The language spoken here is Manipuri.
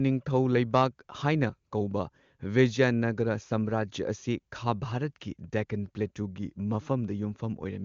ꯅꯤꯡꯊꯧ ꯂꯩꯕꯥꯛ ꯍꯥꯏꯅ ꯀꯧꯕ ꯕꯤꯖꯌꯅꯒꯔ ꯁꯥꯝꯔꯥꯖ꯭ꯌ ꯑꯁꯤ ꯈꯥ ꯚꯥꯔꯠꯀꯤ ꯗꯦꯛꯀꯥꯟ ꯄ꯭ꯂꯦꯇꯨꯒꯤ ꯃꯐꯝꯗ ꯌꯨꯝꯐꯝ ꯑꯣꯏꯔꯝꯃꯤ꯫